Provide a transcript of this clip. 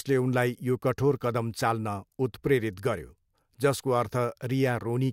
जसले उनलाई यो कठोर कदम चाल्न उत्प्रेरित गऱ्यो, जसको अर्थ रिया रोनीकी